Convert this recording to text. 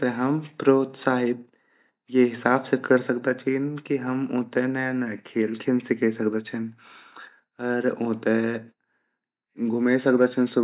ते हम प्रोत्साहित ये हीअब से कर सकदा छिन की हम उते नया-नया खेल खेन सीखे सकदा छिन अर उते घूमे सकदा छिन